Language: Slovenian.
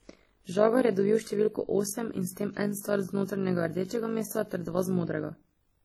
Žagar je dobil številko osem in s tem en start z notranjega rdečega mesta ter dva z modrega.